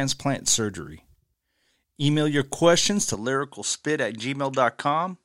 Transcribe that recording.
transplant surgery. Email your questions to lyricalspit at gmail.com